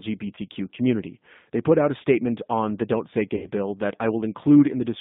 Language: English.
LGBTQ community. They put out a statement on the Don't Say Gay bill that I will include in the